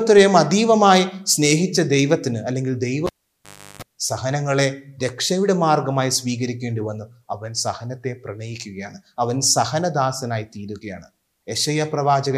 ഓരോരുത്തരെയും അതീവമായി സ്നേഹിച്ച ദൈവത്തിന് അല്ലെങ്കിൽ ദൈവപുത്രന് സഹനങ്ങളെ രക്ഷയുടെ മാർഗമായി സ്വീകരിക്കേണ്ടി വന്നു അവൻ സഹനത്തെ പ്രണയിക്കുകയാണ് അവൻ സഹനദാസനായി തീരുകയാണ് യശയ പ്രവാചകൻ